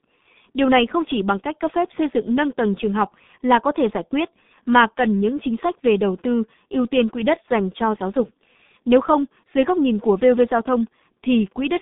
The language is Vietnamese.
Điều này không chỉ bằng cách cấp phép xây dựng nâng tầng trường học là có thể giải quyết, mà cần những chính sách về đầu tư, ưu tiên quỹ đất dành cho giáo dục. Nếu không, dưới góc nhìn của VOV Giao thông, thì quỹ đất